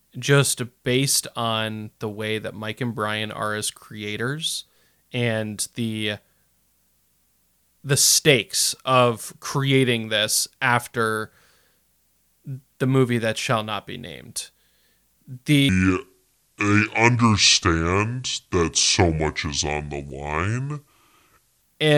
just based on the way that Mike and Brian are as creators and the the stakes of creating this after the movie that shall not be named. The they understand that so much is on the line, and